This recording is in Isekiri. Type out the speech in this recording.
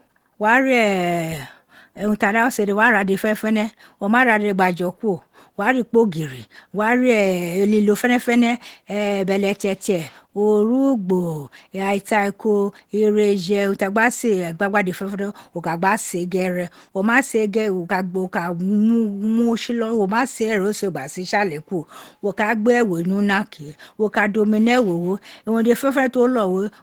wa ra urun dede di a gba se wo wa ru dede fenefene wo ma ra dede gba gba jo kuro, wo wa ra ikpogri wa ra elilo fenefene beletete orugbo ataiko, ighereje, urun ti a gba se gbagba dede fenefene wo ka gba se ghere wo ma se ghere wo ka mu tsi ni iloli wo ma se eroso we gba se tsale kuro, wo ka a gbe ewo ni una ke, wo ka da oni ni ewo we, urun dede fenefene ti wo lo we